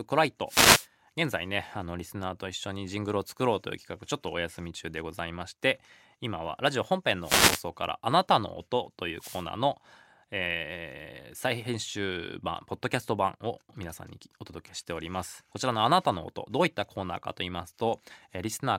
コライト。現在ね、あの、リスナーと一緒にジングルを作ろうという企画、ちょっとお休み中でございまして、今はラジオ本編の放送からあなたの音というコーナーのえー、再編集版ポッドキャスト版を皆さんにお届けしておりますこちらの「あなたの音」どういったコーナーかと言いますと、えー、リスナー